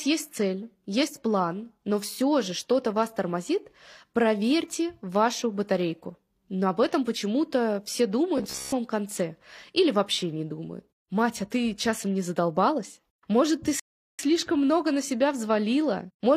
есть цель, есть план, но все же что-то вас тормозит, проверьте вашу батарейку. Но об этом почему-то все думают в самом конце или вообще не думают. Мать, а ты часом не задолбалась? Может, ты слишком много на себя взвалила? Может